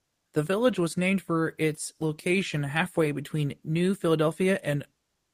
The village was named for its location halfway between New Philadelphia and